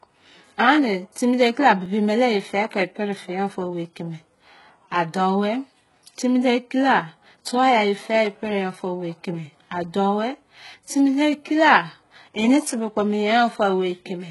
Ani timi nw ke la, bibi embele eye fe e pri figha fa owei kini, a dou e. Timi de ke la, tua e aye fe̱ e prigha fa owei kimi. A dou e. Timi ne ke la, ini tibi kpo mien gha-fa owei kini.